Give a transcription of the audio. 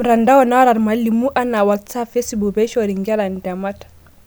Mtanadao naata irmalimu anna ( Whatsaap, facebook) peishori inkera intemat.